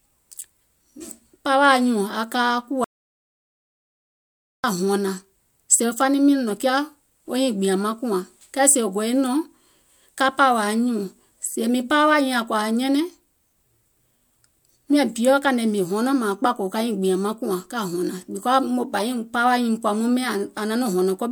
mìŋ paawȧ anyùùŋ aŋ ka aŋ kùwȧ aŋ hɔ̀nȧŋ, sèè faniŋ miɔ̀ŋ nɔ̀ŋ kiȧ, wo nyiŋ gbìȧŋ maŋ kùȧŋ kɛɛ sèè wò goi nɔ̀ŋ, ka pȧȧwȧ anyùùŋ, sèè mìŋ paawà nyìŋ ȧŋ kɔ̀ȧ ȧŋ nyɛnɛŋ, miȧŋ biɔ̀ kȧnɔ̀ɔŋ mìŋ hɔnɔŋ mȧȧŋ kpȧkòò ka nyiŋ gbìȧŋ maŋ kùȧŋ ka hɔ̀nȧŋ because aŋ bȧ nyiŋ paawà nyìŋ mùŋ kɔ̀ȧ yɛmɛ̀ nyiŋ ȧŋ naŋ nɔŋ hɔ̀nɔ̀ŋ